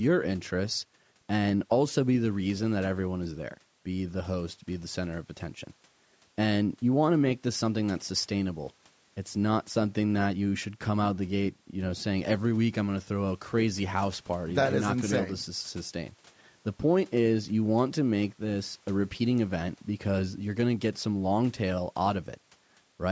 your interests, and also be the reason that everyone is there. Be the host, be the center of attention. And you want to make this something that's sustainable. It's not something that you should come out the gate, you know, saying every week I'm going to throw a crazy house party. That is not going to be able to sustain. The point is, you want to make this a repeating event because you're going to get some long tail out of it, right?